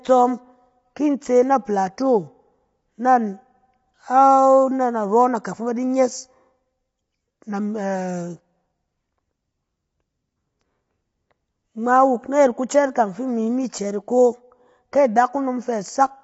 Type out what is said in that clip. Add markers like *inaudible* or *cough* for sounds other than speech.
tsɔm, ki in tse na plato, na *hesitation* narɔ na kak fɛ ba di nyes na *hesitation* ngma wuk ayɛt kucɛɛt kang fi imi ma cɛɛt ikɔng, kɛ adakunom fɛ sak,